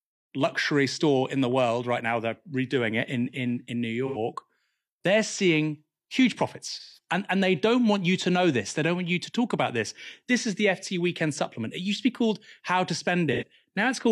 luxury store in the world right now. They're redoing it in, in, in New York. They're seeing huge profits. And, and they don't want you to know this. They don't want you to talk about this. This is the FT Weekend Supplement. It used to be called How to Spend It. Now it's called